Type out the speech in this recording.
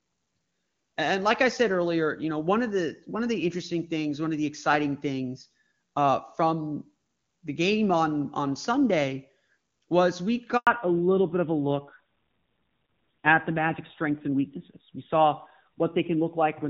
And like I said earlier, you know, one of the one of the interesting things, one of the exciting things uh, from the game on on Sunday was we got a little bit of a look at the Magic strengths and weaknesses. We saw what they can look like when